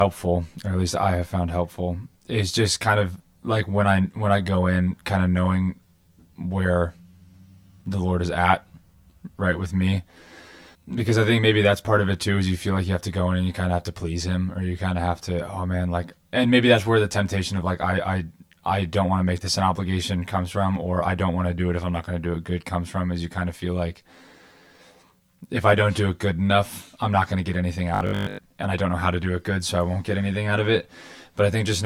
helpful, or at least I have found helpful, is just kind of like when I when I go in, kind of knowing where the Lord is at, right with me, because I think maybe that's part of it too. Is you feel like you have to go in and you kind of have to please Him, or you kind of have to, oh man, like, and maybe that's where the temptation of like I I I don't want to make this an obligation comes from, or I don't want to do it if I'm not going to do it good comes from, is you kind of feel like if I don't do it good enough, I'm not going to get anything out of it. And I don't know how to do it good, so I won't get anything out of it. But I think just